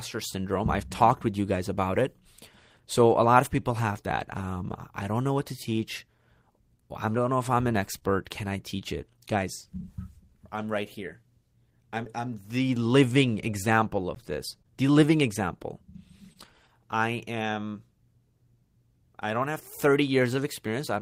syndrome. I've talked with you guys about it. So a lot of people have that. Um, I don't know what to teach. I don't know if I'm an expert. Can I teach it? Guys, I'm right here. I'm, I'm the living example of this. The living example. I am, I don't have 30 years of experience. I